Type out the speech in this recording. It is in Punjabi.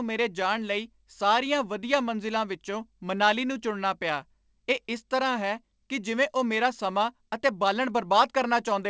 ਮੇਰੇ ਜਾਣ ਲਈ ਸਾਰੀਆਂ ਵਧੀਆ ਮੰਜ਼ਿਲਾਂ ਵਿੱਚੋਂ ਮਨਾਲੀ ਨੂੰ ਚੁਣਨਾ ਪਿਆ। ਇਹ ਇਸ ਤਰ੍ਹਾਂ ਹੈ ਕਿ ਜਿਵੇਂ ਉਹ ਮੇਰਾ ਸਮਾਂ ਅਤੇ ਬਾਲਣ ਬਰਬਾਦ ਕਰਨਾ ਚਾਹੁੰਦੇ